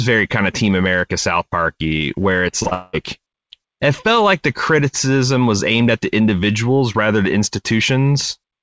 very kind of Team America South Parky, where it's like it felt like the criticism was aimed at the individuals rather than institutions.